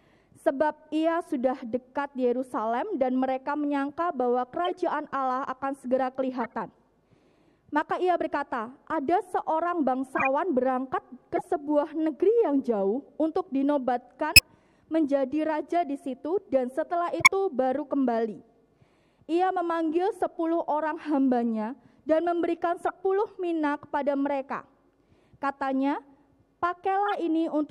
Sebab ia sudah dekat Yerusalem dan mereka menyangka bahwa kerajaan Allah akan segera kelihatan. Maka ia berkata, ada seorang bangsawan berangkat ke sebuah negeri yang jauh untuk dinobatkan menjadi raja di situ dan setelah itu baru kembali. Ia memanggil sepuluh orang hambanya dan memberikan sepuluh mina kepada mereka. Katanya, pakailah ini untuk